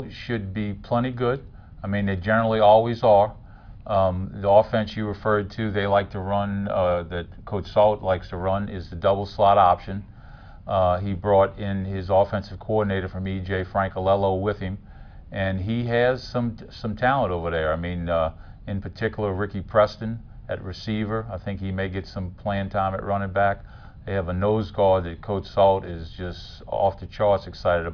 should be plenty good. I mean, they generally always are. Um, the offense you referred to, they like to run, uh, that Coach Salt likes to run, is the double slot option. Uh, he brought in his offensive coordinator from EJ Francolello with him and he has some some talent over there. I mean, uh, in particular, Ricky Preston at receiver. I think he may get some playing time at running back. They have a nose guard that Coach Salt is just off the charts excited